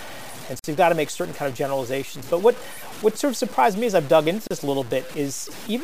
and so you've got to make certain kind of generalizations. But what what sort of surprised me as I've dug into this a little bit is even